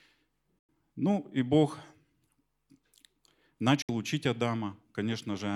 Ну и Бог начал учить Адама. Конечно же,